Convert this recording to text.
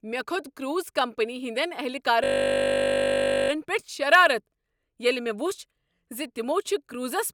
مےٚ كھوٚت cruise company ہٕنٛدٮ۪ن اہلکارن پیٹھ شرارت ییٚلہ مےٚ وُچھ ز تمو چھُ کروزس